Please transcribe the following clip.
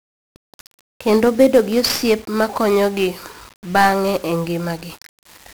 Kendo bedo gi osiep ma konyogi bang�e e ngimagi.